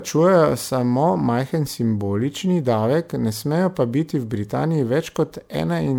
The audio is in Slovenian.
plačujejo samo majhen simbolični davek, ne smejo pa biti v Britaniji več kot